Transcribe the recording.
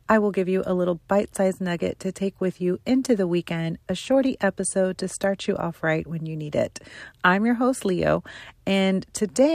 I will give you a little bite sized nugget to take with you into the weekend, a shorty episode to start you off right when you need it. I'm your host, Leo, and today